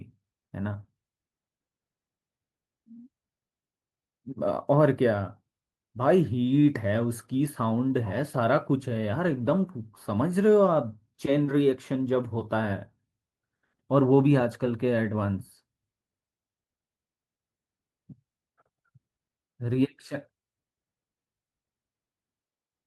है ना और क्या भाई हीट है उसकी साउंड है सारा कुछ है यार एकदम समझ रहे हो आप चेन रिएक्शन जब होता है और वो भी आजकल के एडवांस रिएक्शन